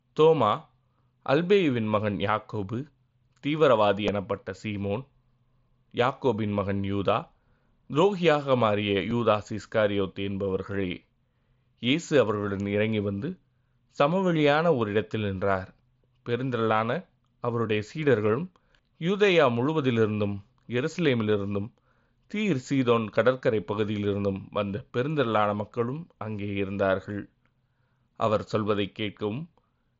தோமா அல்பேயுவின் மகன் யாக்கோபு தீவிரவாதி எனப்பட்ட சீமோன் யாக்கோபின் மகன் யூதா துரோகியாக மாறிய யூதா சிஸ்காரியோத் என்பவர்களே இயேசு அவர்களுடன் இறங்கி வந்து சமவெளியான ஒரு இடத்தில் நின்றார் பெருந்திரளான அவருடைய சீடர்களும் யூதேயா முழுவதிலிருந்தும் எருசலேமிலிருந்தும் தீர் சீதோன் கடற்கரை பகுதியிலிருந்தும் வந்த பெருந்திரளான மக்களும் அங்கே இருந்தார்கள் அவர் சொல்வதை கேட்கவும்